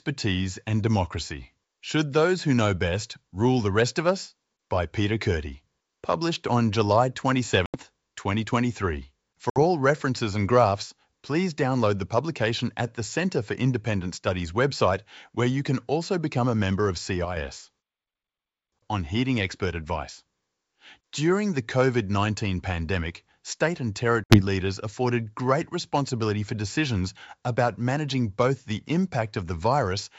expertise, and democracy. Should Those Who Know Best Rule the Rest of Us? by Peter Kurti. Published on July 27, 2023. For all references and graphs, please download the publication at the Centre for Independent Studies website, where you can also become a member of CIS. On heating expert advice. During the COVID 19 pandemic, state and territory leaders afforded great responsibility for decisions about managing both the impact of the virus